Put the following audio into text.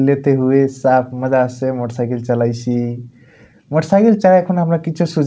लेते हुया साफ मज़ा से मोटरसाकल चलाईसी मोटरसाकल चलाया खून । कसियों